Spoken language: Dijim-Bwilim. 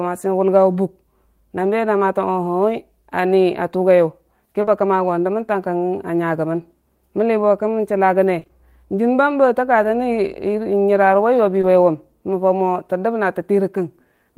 masi n'wulgawi bʊg na matən ohoyoi a nii a tugaiyai, ki be kəmma go dəmməntong ka kəng a nya gəmən, mənmibo kəmən chilla gənne jim bambe tə ka tənən nyəra wai yobi wai wum, mən faumo natə dəb natə tirə kəng,